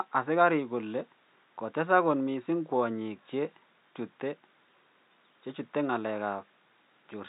asigarik kole kotesak kot missing kwonyik che chute ngalek ap